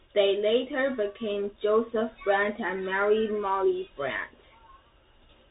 They later became Joseph Brant and Mary "Molly" Brant.